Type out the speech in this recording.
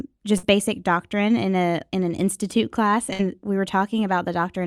just basic doctrine in a in an institute class and we were talking about the doctrine